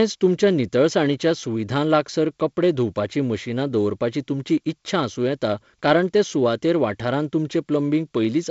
तुमच्या नितळसाणीच्या सुविधां लागसार कपडे धुवपाचीं मशीनां दवरपाची तुमची इत्सा आसुं येता कारण ते सुवातेर वाठारांत तुमचें प्लंबिंग पयलींच